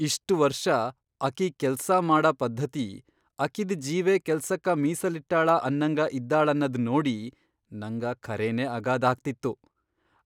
ಇಷ್ಟ್ ವರ್ಷ ಅಕಿ ಕೆಲ್ಸಾ ಮಾಡ ಪದ್ಧತಿ, ಅಕಿದ್ ಜೀವೇ ಕೆಲ್ಸಕ ಮೀಸಲಿಟ್ಟಾಳ ಅನ್ನಂಗ ಇದ್ದಾಳನ್ನದ್ ನೋಡಿ ನಂಗ ಖರೆನೇ ಅಗಾಧಾಗ್ತಿತ್ತು,